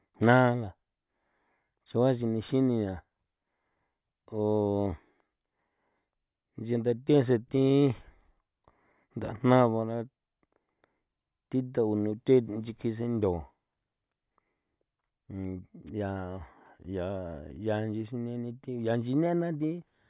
jnala xaguan sinexin ni ya o nche ndathese thi ndajna bara thi thugu nuthe nchi kise ndo ya ya yanchi sineni thi yanchi nena thi